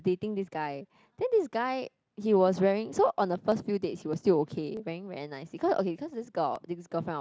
dating this guy then this guy he was wearing so on the first few dates he was still okay wearing very nice because okay this girl friend